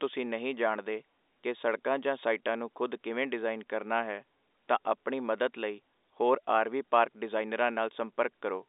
ਤੁਸੀਂ ਨਹੀਂ ਜਾਣਦੇ ਕਿ ਸੜਕਾਂ ਜਾਂ ਸਾਈਟਾਂ ਨੂੰ ਖੁਦ ਕਿਵੇਂ ਡਿਜ਼ਾਇਨ ਕਰਨਾ ਹੈ, ਤਾਂ ਆਪਣੀ ਮਦਦ ਲਈ ਹੋਰ ਆਰਵੀ ਪਾਰਕ ਡਿਜ਼ਾਈਨਰਾਂ ਨਾਲ ਸੰਪਰਕ ਕਰੋ।